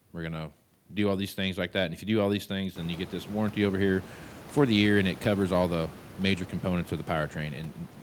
we're gonna do all these things like that. And if you do all these things, then you get this warranty over here for the year, and it covers all the major components of the powertrain. And